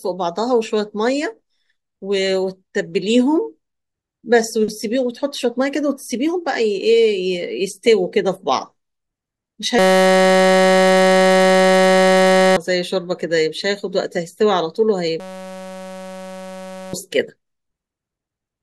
فوق بعضها وشويه ميه و- وتتبليهم بس وتسيبيهم وتحط شويه ميه كده وتسيبيهم بقى ي- ايه ي- يستووا كده في بعض مش زي شوربه كده مش هياخد وقت هيستوي على طول وهيبقى صوص كده